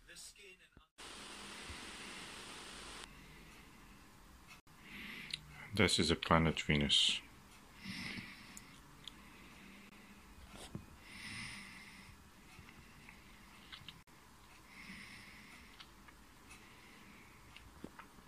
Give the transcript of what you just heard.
this is the planet Venus